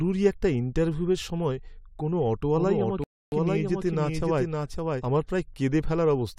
জরুরি একটা ইন্টারভিউয়ের সময় কোনও অটোওয়ালাই আমাকে নিয়ে যেতে না চাওয়ায় আমার প্রায় কেঁদে ফেলার অবস্থা